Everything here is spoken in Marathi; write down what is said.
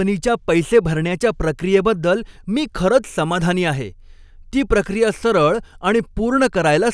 कंपनीच्या पैसे भरण्याच्या प्रक्रियेबद्दल मी खरंच समाधानी आहे. ती प्रक्रिया सरळ आणि पूर्ण करायला